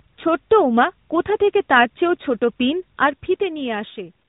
ছোট্ট উমা কোথা থেকে তার চেয়েও ছোট পিন আর ফিতে নিয়ে আসে।